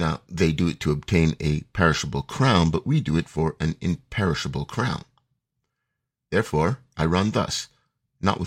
Now, they do it to obtain a perishable crown, but we do it for an imperishable crown. Therefore, I run thus, not with